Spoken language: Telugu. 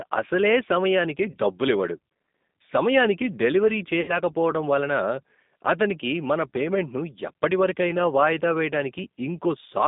అసలే సమయానికి డబ్బులివ్వడు, సమయానికి డెలివరీ చేయలేకపోవడం వలన అతనికి మన పేమెంట్ను ఎప్పటివరకైనా వాయిదా వేయడానికి ఇంకో సాకు